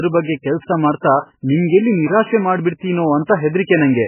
ಬಗ್ಗೆ ಕೆಲ್ಸ ಮಾಡ್ತಾ ನಿಮ್ಗೆಲ್ಲಿ ನಿರಾಶೆ ಮಾಡ್ಬಿಡ್ತೀನೋ ಅಂತ ಹೆದ್ರಿಕೆ ನಂಗೆ.